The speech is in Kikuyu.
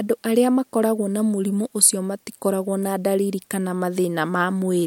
Andũ arĩa makoragwo na mũrimũ ũcio matikoragwo na ndariri kana mathĩna ma mwĩrĩ.